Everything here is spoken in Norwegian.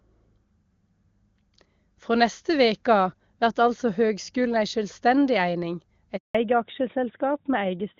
Frå neste veke av vert altså høgskulen ei sjølvstendig eining, eige aksjeselskap med eige